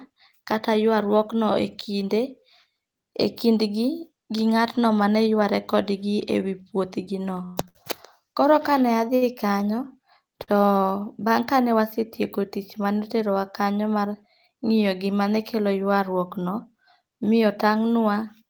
kata ywaruokno e kinde e kindgi gi nga'tno maneyware kodgi e wi puothgino. koro kane athi kanyo too, bang' kane wasetieko tich mane oterowa kanyono mar ngi'yo gimane kelo ywaruokno, mitotang'wa